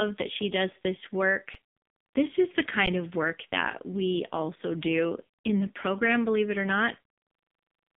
that she does this work. This is the kind of work that we also do in the program, believe it or not.